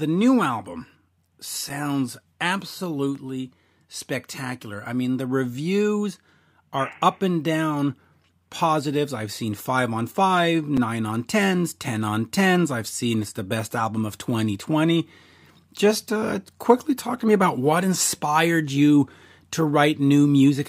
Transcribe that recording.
new album sounds absolutely spectacular. I mean, the reviews are up and down positives. I've seen 5 on 5, 9 on 10s, 10 on 10s. I've seen it's the best album of 2020. Just uh, quickly talk to me about what inspired you to write new music.